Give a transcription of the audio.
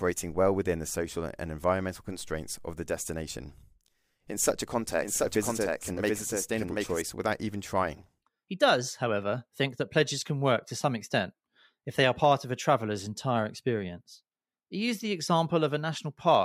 operating well within the social and environmental constraints of the destination. In such a context, a visitor can make a sustainable choice without even trying. He does, however, think that pledges can work to some extent if they are part of a traveller's entire experience. He used the example of a national park